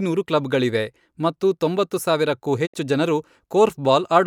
ಐನೂರು ಕ್ಲಬ್ಗಳಿವೆ ಮತ್ತು ತೊಂಬತ್ತು ಸಾವಿರಕ್ಕೂ ಹೆಚ್ಚು ಜನರು ಕೋರ್ಫ್ಬಾಲ್